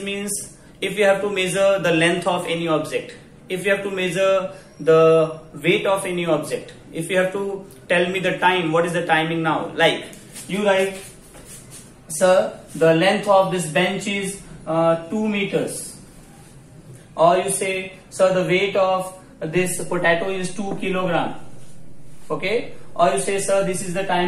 means if you have to measure the length of any object if you have to measure the weight of any object if you have to tell me the time what is the timing now like you write sir the length of this bench is uh, 2 meters or you say sir the weight of this potato is 2 kilogram okay or you say sir this is the